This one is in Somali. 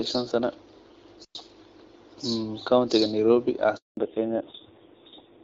shan sana kawntiga Nairobi caasimada kenya